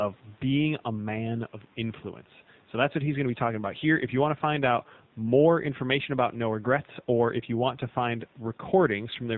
of being a man of influence. So that's what he's going to be talking about here. If you want to find out more information about No Regrets, or if you want to find recordings from their